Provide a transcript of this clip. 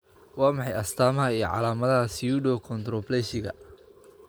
Waa maxay astamaha iyo calaamadaha Pseudoachondroplasiga?